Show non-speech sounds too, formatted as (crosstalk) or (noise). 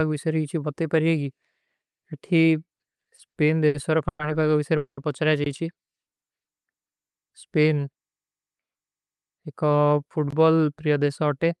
ଵିଶର ହୀଚୀ ବତେ ପରେଗୀ। ଅଥୀ ସ୍ପେଇନ ଦେଶାର ରୋ ପାଣିପାଗ ଵିଶର ପଚ୍ଚରା ଜାଯୀଚୀ। ସ୍ପେଇନ (hesitation) ଏକ ଫୂଟବଲ ପ୍ରିଯା ଦେଶା ହୋତେ।